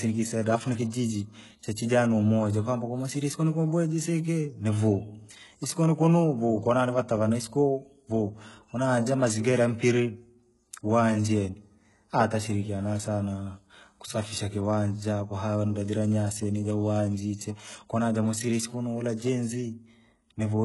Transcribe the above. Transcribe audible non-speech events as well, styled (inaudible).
nikisidaa afu nikijiji, chechija na umoja kwamba kusire kusika ni kuboa jiji nivuu, isiko kunukunu vu kuvanivatana vaa isiko vuu. Kunahaajea mazingira ya mpiri, uwanja yani, (hesitation) tashirikiana sana, kusafisha kiwanja kuhandaa jire nyasii nijauwanjia chee, konaja misire isiko kanu hula jinzii. Nivosii